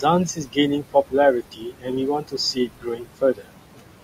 dance is gaining popularity and we want to see it growing further